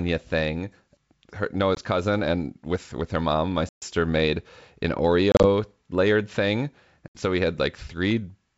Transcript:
thing her, Noah's cousin and with with her mom, my sister made an Oreo layered thing, so we had like three